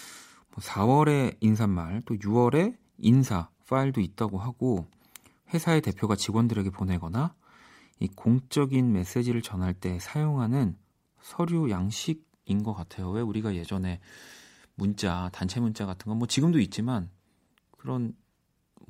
4월에 뭐 인삿말또 6월에 인사 파일도 있다고 하고 회사의 대표가 직원들에게 보내거나 이 공적인 메시지를 전할 때 사용하는 서류 양식인 것 같아요. 왜 우리가 예전에 문자, 단체 문자 같은 건뭐 지금도 있지만 그런